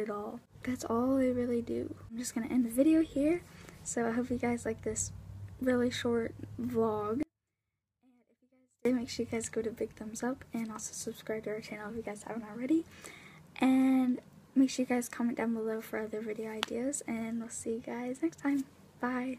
at all. That's all they really do. I'm just going to end the video here. So I hope you guys like this really short vlog. did, make sure you guys go to big thumbs up and also subscribe to our channel if you guys haven't already. And make sure you guys comment down below for other video ideas and we'll see you guys next time. Bye.